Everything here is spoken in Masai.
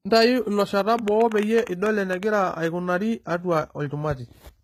Ntayu iloshata boo peyie idol enegira aikunari atua olchumati.